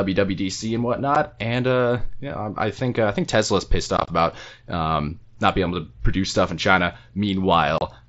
WWDC and whatnot. And uh, yeah, um, I think uh, I think Tesla's pissed off about um, not being able to produce stuff in China. Meanwhile.